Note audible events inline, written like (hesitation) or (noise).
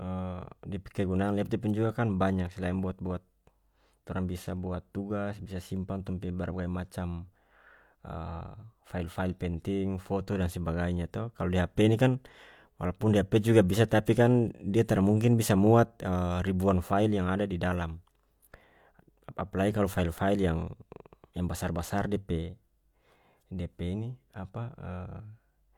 (hesitation) dia pe kegunaan leptop ini juga kan banyak selain buat-buat torang bisa buat tugas bisa simpan tong pe berbagi macam (hesitation) fail-fail penting foto dan sebagainya to kalu di hp ini kan walaupun di hp juga bisa tapi kan dia tara mungkin bisa muat (hesitation) ribuan fail yang ada di dalam apalagi kalu fail-fail yang- yang basar-basar dia pe dia pe ini apa